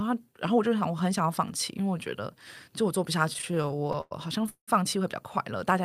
后他，然后我就想，我很想要放弃，因为我觉得，就我做不下去了，我好像放弃会比较快乐，大家